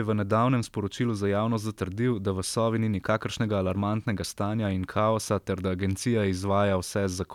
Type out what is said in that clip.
v nedavnem sporočilu za javnost zatrdil, da v Sovi ni nikakršnega alarmantnega stanja in kaosa ter da agencija izvaja vse z